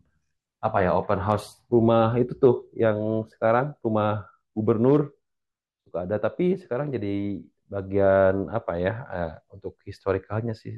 apa ya open house rumah itu tuh yang sekarang rumah gubernur suka ada tapi sekarang jadi bagian apa ya eh, untuk historikalnya sih